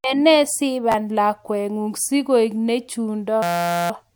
ene sipan lakwetngung sigoek ne chundo